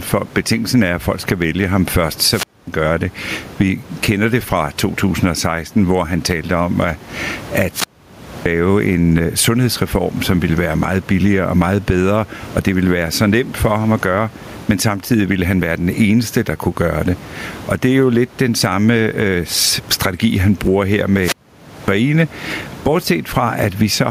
for, betingelsen er, at folk skal vælge ham først, så gøre det. Vi kender det fra 2016, hvor han talte om, at, at lave en øh, sundhedsreform, som ville være meget billigere og meget bedre, og det ville være så nemt for ham at gøre, men samtidig ville han være den eneste, der kunne gøre det. Og det er jo lidt den samme øh, strategi, han bruger her med, Ukraine, Bortset fra, at vi så